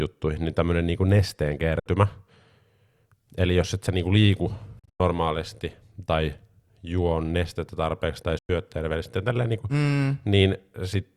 juttuihin, niin tämmöinen niin kuin nesteen kertymä. Eli jos et sä niin kuin liiku normaalisti tai juo nestettä tarpeeksi tai syö terveellisesti tälleen, niin, kuin, mm. niin sit,